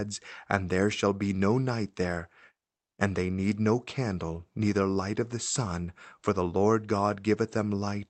and there shall be no night there. And they need no candle, neither light of the sun, for the Lord God giveth them light,